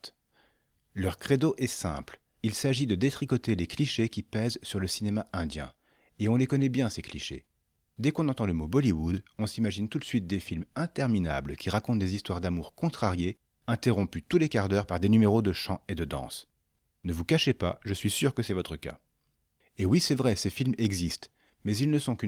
Leur credo est simple. Il s'agit de détricoter les clichés qui pèsent sur le cinéma indien. Et on les connaît bien, ces clichés. Dès qu'on entend le mot Bollywood, on s'imagine tout de suite des films interminables qui racontent des histoires d'amour contrariées, interrompues tous les quarts d'heure par des numéros de chant et de danse. Ne vous cachez pas, je suis sûr que c'est votre cas. Et oui, c'est vrai, ces films existent, mais ils ne sont qu'une